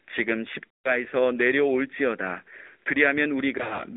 지금 십자가에서 내려올지어다. 그리하면 우리가